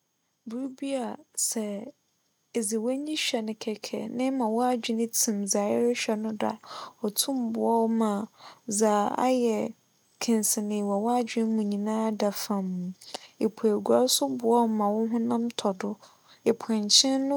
biribi a sɛ edze w'enyi hwɛ no kɛkɛ na ema w'adwen tsim dza erohwɛ no do a otum boa wo ma dza ayɛ kensenee wͻ w'adwen mu nyinaa da fͻmm. Epo eguar so boa wo ma wo honam tͻ do. Epo nkyen no